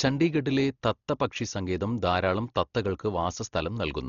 ചണ്ഡീഗഢിലെ തത്ത പക്ഷി സങ്കേതം ധാരാളം തത്തകൾക്ക് വാസസ്ഥലം നൽകുന്നു.